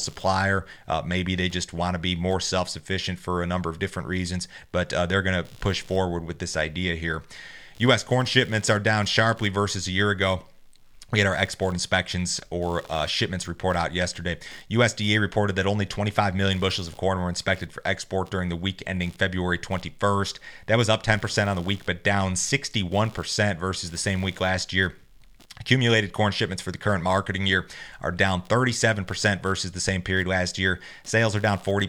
supplier. Uh, maybe they just want to be more self sufficient for a number of different reasons, but uh, they're going to push forward with this idea media here. U.S. corn shipments are down sharply versus a year ago. We had our export inspections or uh, shipments report out yesterday. USDA reported that only 25 million bushels of corn were inspected for export during the week ending February 21st. That was up 10% on the week, but down 61% versus the same week last year. Accumulated corn shipments for the current marketing year are down 37% versus the same period last year. Sales are down